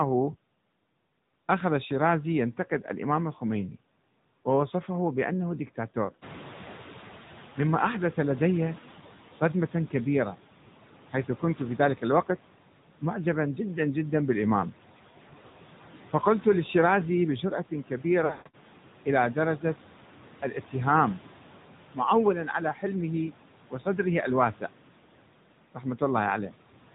معه أخذ الشيرازي ينتقد الإمام الخميني ووصفه بأنه دكتاتور مما أحدث لدي صدمة كبيرة حيث كنت في ذلك الوقت معجبا جدا جدا بالإمام فقلت للشيرازي بجرأة كبيرة إلى درجة الاتهام معولا على حلمه وصدره الواسع رحمة الله عليه